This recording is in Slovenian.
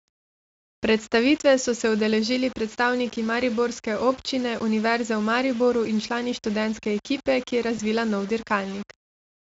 Predstavitve so se udeležili predstavniki mariborske občine, Univerze v Mariboru in člani študentske ekipe, ki je razvila nov dirkalnik.